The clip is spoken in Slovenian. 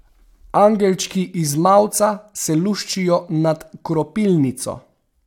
Angelčki iz mavca se luščijo nad kropilnico.